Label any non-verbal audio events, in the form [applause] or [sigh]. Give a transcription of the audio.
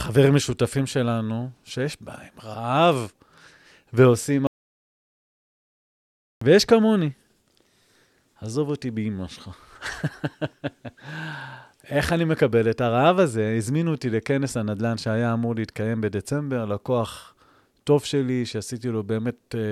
חברים משותפים שלנו שיש בהם רעב ועושים ויש כמוני. עזוב אותי באמא שלך. [laughs] איך אני מקבל את הרעב הזה? הזמינו אותי לכנס הנדל"ן שהיה אמור להתקיים בדצמבר, לקוח טוב שלי, שעשיתי לו באמת